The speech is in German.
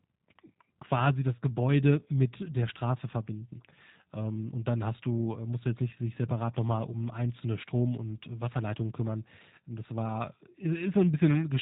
quasi das Gebäude mit der Straße verbinden. Ähm, und dann hast du, äh, musst du jetzt nicht sich separat nochmal um einzelne Strom- und Wasserleitungen kümmern. Das war, ist ein bisschen